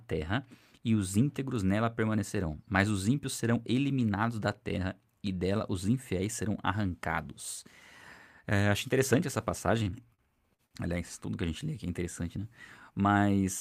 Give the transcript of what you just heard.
terra e os íntegros nela permanecerão, mas os ímpios serão eliminados da terra e dela os infiéis serão arrancados. É, acho interessante essa passagem. Aliás, tudo que a gente lê aqui é interessante, né? Mas